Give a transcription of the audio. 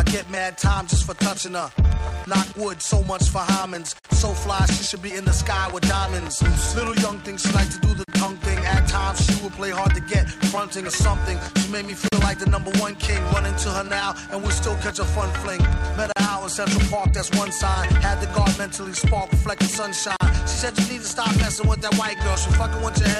get mad time just for touching her. Lockwood, so much for Hymens. So fly, she should be in the sky with diamonds. Little young things she like to do the tongue times she would play hard to get, fronting or something. She made me feel like the number one king. Run into her now, and we still catch a fun fling. Met her out in Central Park, that's one sign. Had the guard mentally spark, reflecting sunshine. She said you need to stop messing with that white girl. She fucking with your head